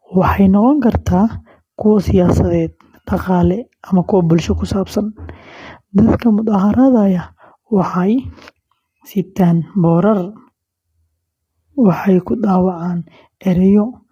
Waxay noqon karaan kuwo siyaasadeed, dhaqaale, ama bulsho. Dadka mudaharaadaya waxay sitaan boorar, waxay ku dhawaaqaan erayo